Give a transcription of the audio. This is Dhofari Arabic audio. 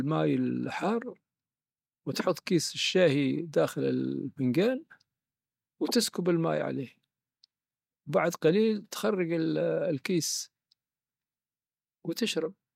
الماي الحار وتحط كيس الشاهي داخل الفنجان، وتسكب الماي عليه. وبعد قليل تخرج الكيس وتشرب.